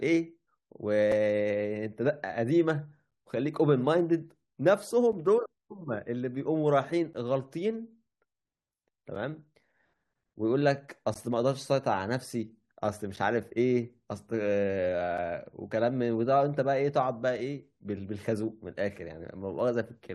ايه وانت دقه قديمه وخليك اوبن مايندد نفسهم دول هم اللي بيقوموا رايحين غلطين تمام ويقول لك اصل ما اقدرش اسيطر على نفسي اصل مش عارف ايه اصل آه وكلام من وده انت بقى ايه تقعد بقى ايه بال- بالخازوق من الاخر يعني لا مؤاخذه في الكلمه